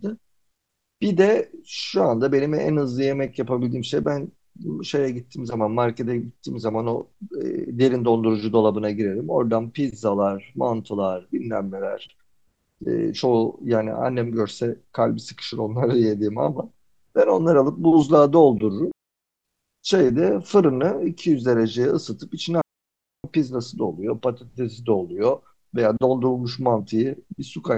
Bir de şu anda benim en hızlı yemek yapabildiğim şey ben şeye gittiğim zaman, markete gittiğim zaman o e, derin dondurucu dolabına girerim. Oradan pizzalar, mantılar, bilmem neler. E, çoğu yani annem görse kalbi sıkışır onları yediğimi ama ben onları alıp buzluğa doldururum şeyde fırını 200 dereceye ısıtıp içine pizzası da oluyor, patatesi de oluyor. Veya doldurulmuş mantıyı bir su